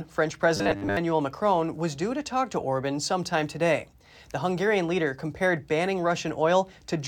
French President Emmanuel Macron was due to talk to Orban sometime today. The Hungarian leader compared banning Russian oil to